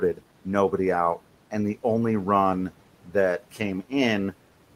nobody out, and the only run that came in